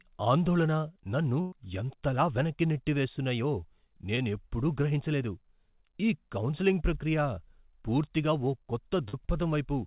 ఆందోళన నన్ను ఎంతలా వెనక్కి నెట్టివేస్తున్నాయో నేనెప్పుడూ గ్రహించలేదు. ఈ కౌన్సెలింగ్ ప్రక్రియ పూర్తిగా ఓ కొత్త దృక్పథం వైపు